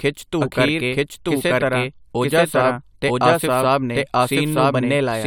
ਅਖੀਰ, ਖਿੱਚ-ਧੂਹ ਕਰਕੇ ਕਿਸੇ ਤਰ੍ਹਾਂ ਓਜਾ ਸਾਹਬ ਤੇ ਆਸਿਫ ਸਾਹਬ ਨੇ